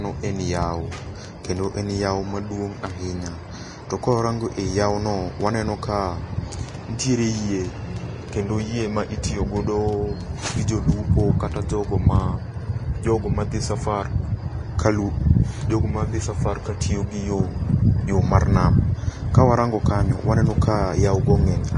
en yawo. Kendo en yawo maduong' ahinya. To kawarango e yawo no, waneno ka nitiere yie. Kendo yie ma itiyogodo gi jolupo kata jogo ma, jogo madhi safar kalu, jogo madhi safar katiyo gi yo, yo mar nam. Kawarango kanyo waneno ka yawo go ng'eny